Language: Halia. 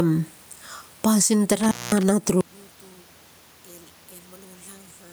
pasin na tru lotu e molo la